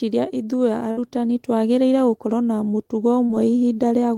ithue arutani twagĩrĩ-ire gũkoro na mũtugo umwe ihinda rĩa